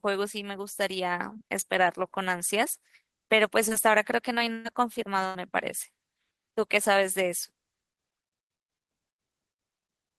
juego sí me gustaría esperarlo con ansias, pero pues hasta ahora creo que no hay nada confirmado, me parece. ¿Tú qué sabes de eso?